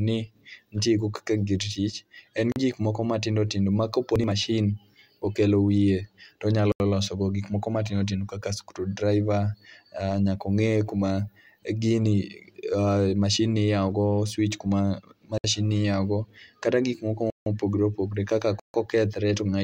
bedni nitie go kaka gir tich, en gik moko ma tindo tindo ma koponi mashin okelo wiye tonyalo loso go gik moko ma tindo tindo. Kaka screwdriver, nyakong'e kuma gini ah, mashin ni iyawo go swich kuma mashin ni iyawogo. Kata gik moko mopogre opogre kaka kokethre to ng'a